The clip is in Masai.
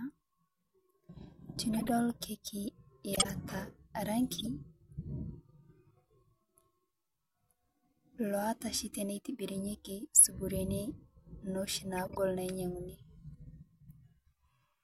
tinidol kekii eeta rangi loata shii tene tiburinyekii subuarini noshii naagol nainyayuni.